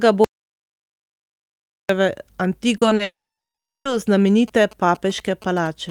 ga bo Sofoklove Antigone znamenite papeške palače.